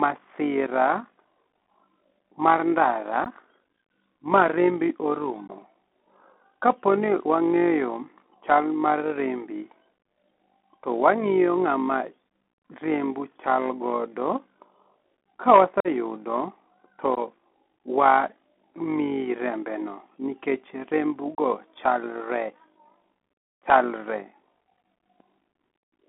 masira mar ndara marembi orumo, kaponi wang'eyo chal mar rembi to wang'iyo ng'ama rembu chal godo, kawaseyudo to wamiyi rembeno nikech rembugo chalre ,chalre.